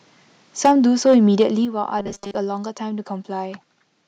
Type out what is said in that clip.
some do so immediately while others take A longer time to comply